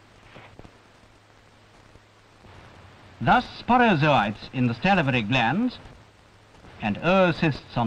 Thus, sporozoites in the salivary glands and oocysts on